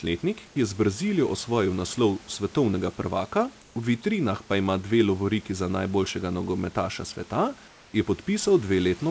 ki je z Brazilijo osvojil naslov svetovnega prvaka, v vitrinah pa ima dve lovoriki za najboljšega nogometaša sveta, je podpisal dveletno